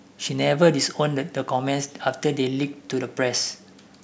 she never disowned the comments after they leaked to the press